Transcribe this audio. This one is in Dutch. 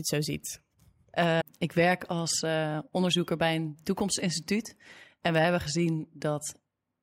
het zo ziet? Ehm, ik werk als onderzoeker bij een toekomstinstituut. En we hebben gezien dat